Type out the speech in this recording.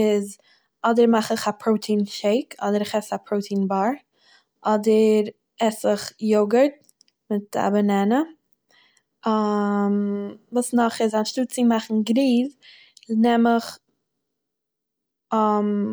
איז אדער מאך איך א פראטין שעיק אדער איך עס א פראטין באר, אדער עס איך יאגארט מיט א בענענא, וואס נאך איז אנשטאט צו מאכן גרוז, נעם איך